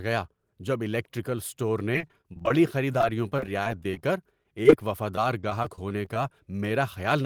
گیا جب electrical store نے بڑی خریداریوں پر رعایت دے کر ایک وفادار گاہک ہونے کا میرا خیال